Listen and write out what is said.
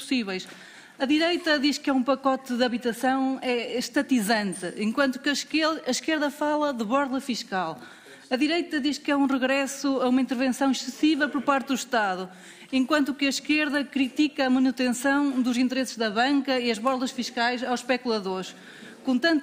possíveis. A direita diz que é um pacote de habitação é estatizante, enquanto que a esquerda, a esquerda fala de borla fiscal. A direita diz que é um regresso a uma intervenção excessiva por parte do Estado, enquanto que a esquerda critica a manutenção dos interesses da banca e as bordas fiscais aos especuladores com tanta